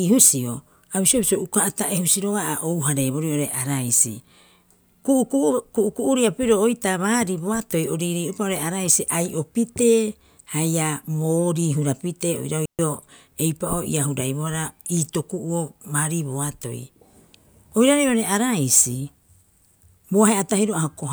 husio abisioea bisio, uka ata'ehusi roga'a ouhareeborii oo'ore araisi. Ku'uku'uro- ku'uku'uria pirio oitaa baari boatoi o riiriiuropa oo'ore araisi, ai'opitee haia boori hurapite. Oirau ii'oo eipa'oo ia huraibohara ii toku'uo baari boatoi. Oiraarei oo'ore araisi boahe'a tahiro a ohoko-